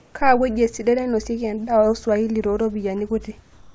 kaa wueji esidiai nainosieki endaa oo swahili too ropyiani kuti